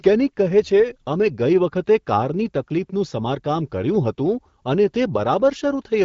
mechanic કહે છે, અમે ગઈ વખતે કારની તકલીફનું સમારકામ કર્યું હતું અને તે બરાબર શરૂ થઈ